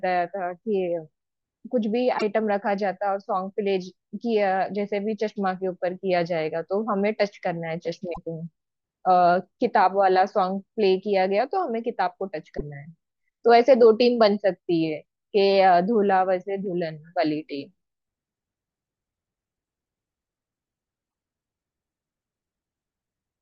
बताया था कि कुछ भी आइटम रखा जाता और सॉन्ग प्ले किया जैसे भी चश्मा के ऊपर किया जाएगा तो हमें टच करना है चश्मे को आ, किताब वाला सॉन्ग प्ले किया गया तो हमें किताब को टच करना है तो ऐसे दो टीम बन सकती है कि अ, दूल्हा वैसे दुल्हन वाली टीम